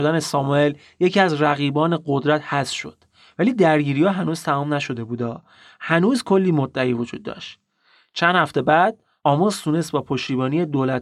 شدن ساموئل یکی از رقیبان قدرت حذف شد ولی درگیری ها هنوز تمام نشده بودا هنوز کلی مدعی وجود داشت چند هفته بعد آموز تونست با پشتیبانی دولت